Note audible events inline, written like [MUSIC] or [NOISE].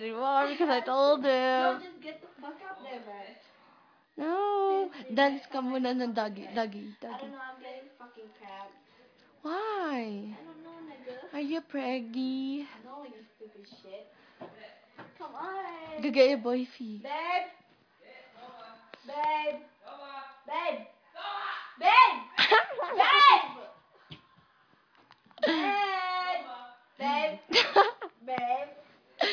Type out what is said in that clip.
anymore because I [LAUGHS] told him. No, just get the fuck up there, man. No. Seriously, Dance ka muna ng doggy, doggy, doggy. I don't know, I'm getting fucking cramps. Why? I don't know, nigga. Are you preggy? No, stupid shit. Come on. Go get your boy feet. Babe. Babe. Babe. Babe. Babe. Babe. Babe. [LAUGHS] Babe.